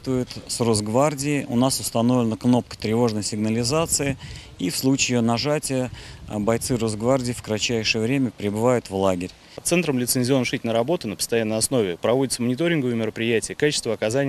с Росгвардией. У нас установлена кнопка тревожной сигнализации, и в случае нажатия а, бойцы Росгвардии в кратчайшее время прибывают в лагерь. Центром лицензионно-шительной работы на постоянной основе проводятся мониторинговые мероприятия качества оказания